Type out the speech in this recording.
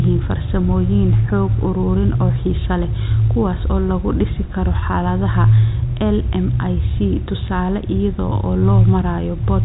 leeyihiin farsamooyin xog ururin oo xiiso leh kuwaas oo lagu dhisi karo xaaladaha LMIC (tusaale, iyada oo loo marayo bot